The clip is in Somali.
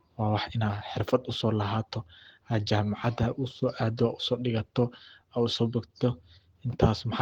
— waa wax aad xirfad u leedahay oo jaamacad aad u aaddo, u soo dhigato, u soo bogato. Intaas waxaa